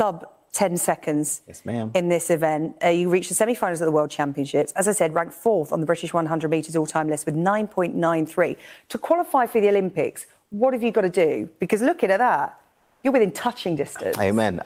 sub 10 seconds yes, ma'am. in this event. Uh, you reached the semi finals at the World Championships. As I said, ranked fourth on the British 100 metres all time list with 9.93. To qualify for the Olympics, what have you got to do? Because looking at that, you're within touching distance. Amen.